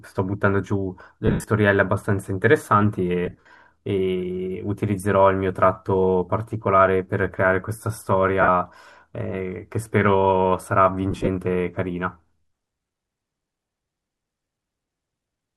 Sto buttando giù delle storielle abbastanza interessanti e e utilizzerò il mio tratto particolare per creare questa storia eh, che spero sarà vincente e carina.